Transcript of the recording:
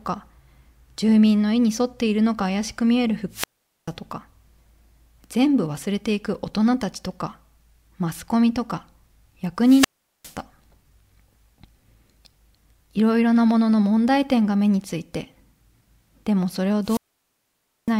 か住民の意に沿っているのか怪しく見える復とか全部忘れていく大人たちとかマスコミとか役たいろいろなものの問題点が目についてでもそれをな